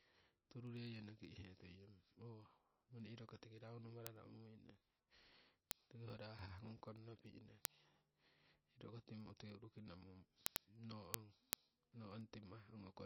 Turu reiyo noki'he. tuiyong oho ngoni iroko tiki raunu mararo umuinong roki ho raahah ngung koropi'nong, iroko tiuruki nomung noo ong timah